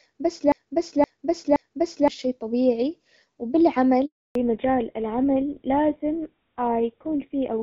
شي طبيعي، وبالعمل- بمجال العمل لازم يكون في